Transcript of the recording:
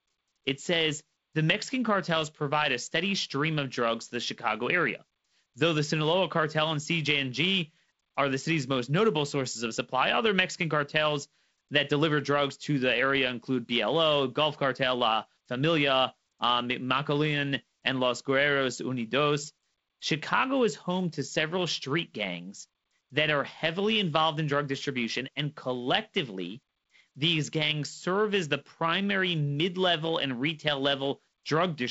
It says, the Mexican cartels provide a steady stream of drugs to the Chicago area. Though the Sinaloa cartel and CJNG are the city's most notable sources of supply, other Mexican cartels that deliver drugs to the area include BLO, Gulf Cartel La Familia, um, and Los Guerreros Unidos. Chicago is home to several street gangs that are heavily involved in drug distribution, and collectively, these gangs serve as the primary mid level and retail level drug